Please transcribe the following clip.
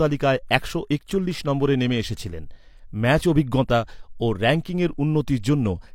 ক্রমতালিকায় একশো একচল্লিশ নম্বরে নেমে এসেছিলেন। ম্যাচ অভিজ্ঞতা ও রঙ্কিংয়ে উন্নতির জন্য